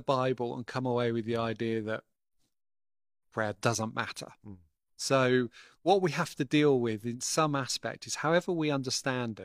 Bible and come away with the idea that prayer doesn't matter. Mm. So, what we have to deal with in some aspect is however we understand